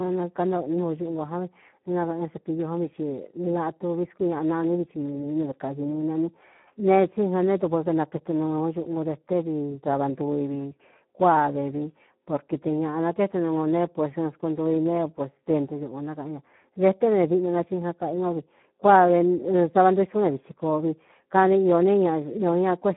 nkanonuu ñuꞌun ko néé nakaꞌan ñá sepidijon vií xi ñaꞌa tuvi skú ñaꞌa naní vi ine dɨkaininani nee cí iga neé duvɨ nakaete n ñuꞌngo de té vi davantuu i vi kuá vevi porqe te ñāꞌa nakéte nu ngo ne pues ɨn skontoo i ne pus dentu ñuꞌungō nákaꞌan ña de té ve ne diꞌna nga ci ingan kaꞌi ngo vi kuáa v davantui skún ne dici koo vi kani iō ne ña o ña kuétí